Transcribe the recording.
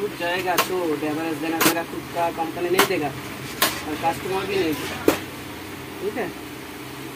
टूट जाएगा तो डेवरेज देना पड़ेगा खुद का कंपनी नहीं देगा और कस्टमर भी नहीं देगा ठीक है